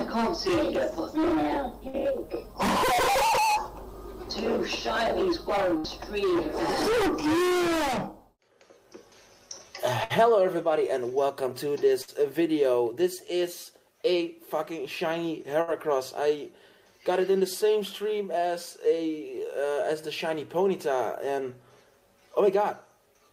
can't see it yet. Smell pink. Two shinies, one stream. Yeah. Uh, hello everybody and welcome to this video. This is a fucking shiny Heracross. I got it in the same stream as a uh, as the shiny Ponyta and oh my god,